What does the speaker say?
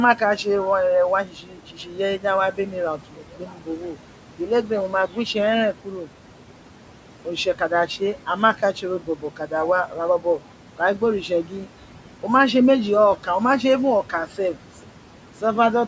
amakatse re wa tsitsi tsi tsi ipeye dagha wa bemi ra umen ti mo le ni uborroe ghelegho mo ma guo iste eren kuro oritse ka da tse auakatse ro bobo ka da wu ina bobo ka da mu ina bobo mo ka gin gbe oritse gin o ma tse meji were oka even okan self ti oton